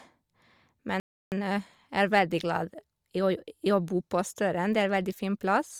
Men er veldig glad i å jo i å bo på Støren, det er veldig fin plass.